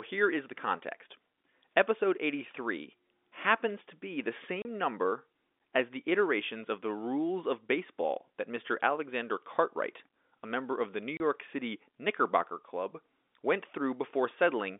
here is the context. Episode 83 happens to be the same number as the iterations of the rules of baseball that Mr. Alexander Cartwright, a member of the New York City Knickerbocker Club, went through before settling